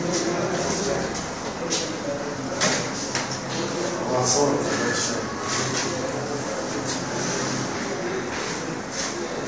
صورة